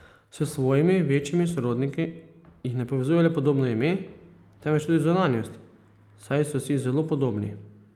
S svojimi večjimi sorodniki jih ne povezuje le podobno ime, temveč tudi zunanjost, saj so si zelo podobni.